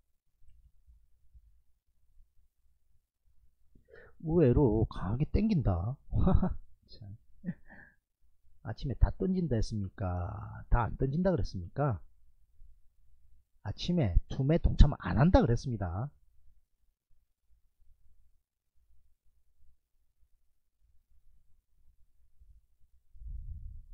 의외로 강하게 땡긴다. 아침에 다 던진다 했습니까? 다 안 던진다 그랬습니까? 아침에 투매 동참 안 한다 그랬습니다.